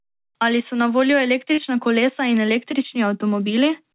Ali so na voljo električna kolesa in električni avtomobili?